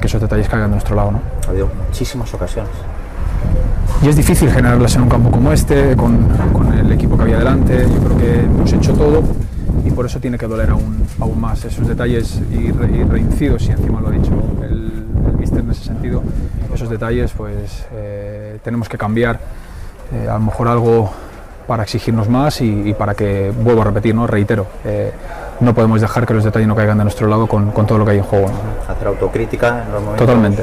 que esos detalles caigan de nuestro lado. ¿no? Ha habido muchísimas ocasiones. Y es difícil generarlas en un campo como este, con, con el equipo que había delante. Yo creo que hemos hecho todo y por eso tiene que doler aún, aún más esos detalles y, y reincido si encima lo ha dicho el, el mister en ese sentido esos detalles pues eh, tenemos que cambiar eh, a lo mejor algo para exigirnos más y, para que vuelvo a repetir no reitero eh, no podemos dejar que los detalles no caigan de nuestro lado con, con todo lo que hay en juego. Hacer autocrítica en los momentos. Totalmente,